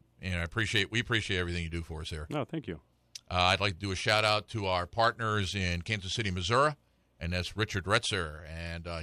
and I appreciate we appreciate everything you do for us here. No, thank you. Uh, I'd like to do a shout out to our partners in Kansas City, Missouri, and that's Richard Retzer, and uh,